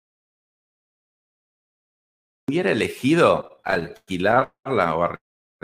¿hubiera elegido alquilarla o